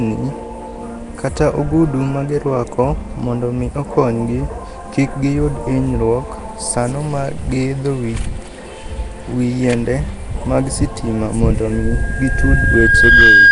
kata ogudu magirwako mondo omi okonygi kik giyud hinyruok sano magiidho wi yiende mag sitima mondo omi gitud wechego